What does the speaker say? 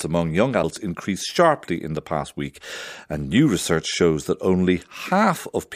among young adults increased sharply in the past week, and new research shows that only half of